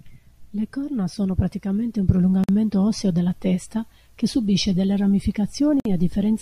Le corna sono praticamente un prolungamento osseo della testa che subisce delle ramificazioni a differenza